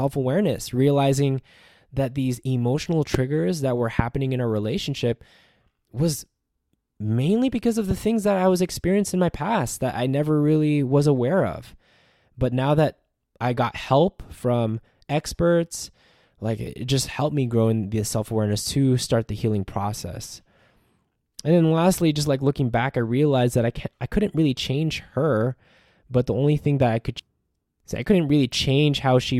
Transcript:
self-awareness realizing that these emotional triggers that were happening in our relationship was mainly because of the things that I was experiencing in my past that I never really was aware of. But now that I got help from experts. Like it just helped me grow in the self awareness to start the healing process. And then lastly, just like looking back, I realized that I can't, I couldn't really change her, but the only thing that I could So I couldn't really change how she